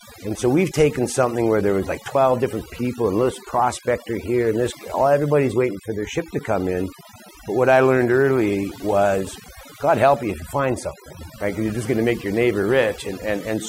and so we've taken something where there was like 12 different people and this prospector here and this, all everybody's waiting for their ship to come in. But what I learned early was, God help you if you find something, right? Because you're just going to make your neighbor rich. And, and, and